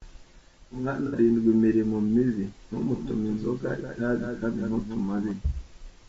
Umwana arindwa imirimo mibi, ntumutume inzoga, itabi kandi ntutume abinywa .